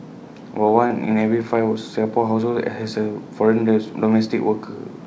about one in every five or Singapore households has A foreign domestic worker